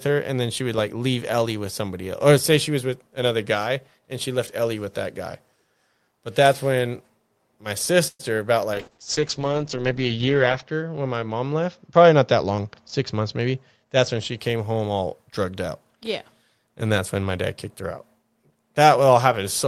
her, and then she would like leave Ellie with somebody else, or say she was with another guy, and she left Ellie with that guy. But that's when my sister, about like six months or maybe a year after when my mom left, probably not that long, six months maybe, that's when she came home all drugged out. Yeah. And that's when my dad kicked her out. That all happened so